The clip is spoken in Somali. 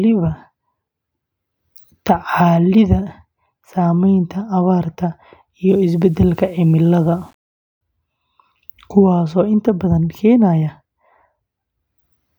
weliba la tacaalidda saameynta abaarta iyo isbedelka cimilada, kuwaasoo inta badan keenaya